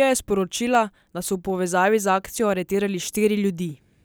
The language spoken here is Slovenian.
je sporočila, da so v povezavi z akcijo aretirali štiri ljudi.